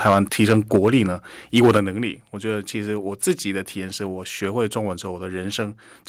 台湾提升国力呢？以我的能力，我觉得其实我自己的体验是，我学会中文之后，我的人生